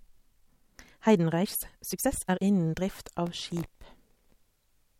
Heidenreichs suksess er innen drift av skip.